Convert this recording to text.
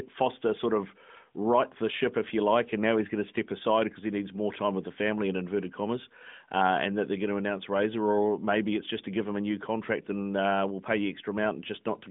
Foster sort of right the ship, if you like, and now he's going to step aside because he needs more time with the family in inverted commas, uh, and that they're going to announce Razor, or maybe it's just to give him a new contract and uh, we'll pay you extra amount, just not to